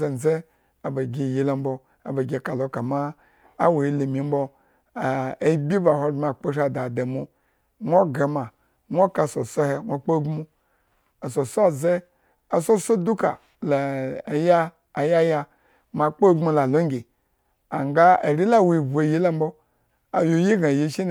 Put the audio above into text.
ndzenze aba gi yi lo mbo, ada gi eka kama awoilimi mbo agbi ba ahogbren kpo shridi adamu nwo grema nwo ka sosohe nwo kpo agmu, soso aze, asoso duka laya, ayaya. moakpo agmu la alo ngi, a nga are la wo irbu ayi lo mbo. yiyi gna yi shine